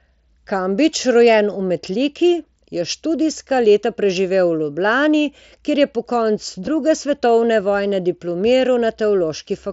Kambič, rojen v Metliki, je študijska leta preživel v Ljubljani, kjer je po koncu druge svetovne vojne diplomiral na Teološki